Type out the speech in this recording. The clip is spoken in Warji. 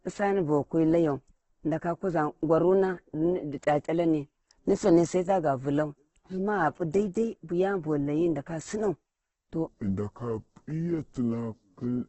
wam bu hi ghikwi layau ghi ndaka kuza ngwanru di c`acalani ni tyani sai taga vulau amma gha p`a daidai bu yani bughu layi ghi